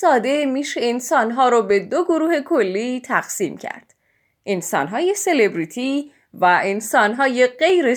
ساده میشه انسانها رو به دو گروه کلی تقسیم کرد انسانهای سلبریتی و انسانهای غیر